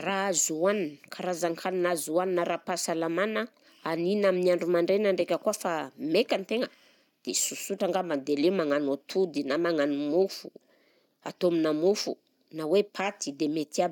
Raha azo hanina, karazan-kanina azo hanina ara-pahasalamana hanina amin'ny andro mandraigna ndraika koa efa maika ny tegna dia sosotra angambany dia aleo magnano atody, na magnano mofo, atao amina mofo na hoe paty dia mety